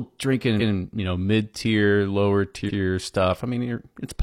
drinking, you know, mid tier, lower tier stuff. I mean, it's